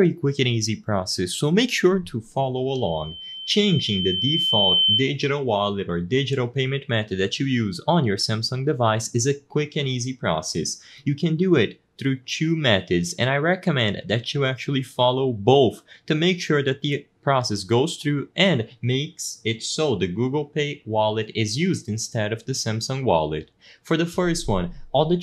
quick and easy process, so make sure to follow along. Changing the default digital wallet or digital payment method that you use on your Samsung device is a quick and easy process. You can do it through two methods, and I recommend that you actually follow both to make sure that the process goes through and makes it so the Google Pay wallet is used instead of the Samsung wallet. For the first one, all that